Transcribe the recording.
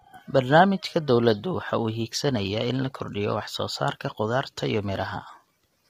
Barnaamijka dawladdu waxa uu higsanayaa in la kordhiyo wax soo saarka khudaarta iyo miraha.